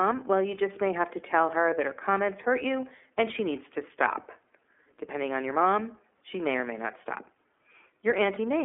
mom, well, you just may have to tell her that her comments hurt you and she needs to stop. Depending on your mom, she may or may not stop. Your Auntie